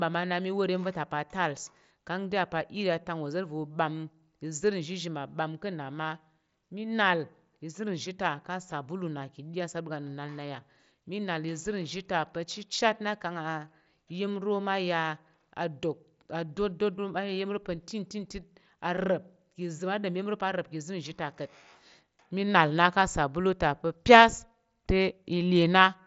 ana mi wa iya̱m va̱ ta pa̱ atales kang deya pa iri atang wozər ve uban izər nshishi ma bam ka na ma mi nal izhi zhi ta ka sabolu na ka̱ ɗi a sabolu ga minal naya minal izir zhita pachichit nakang a iyem ro maya a dot a dotdot mayi iri m pat citcitict a ram ka nza̱ ma ɗom iya̱m ro pa̱ ram ki zəm uzhi ta ka̱t mi nal na ka̱ sabolu ta pa̱ pyas te ilà na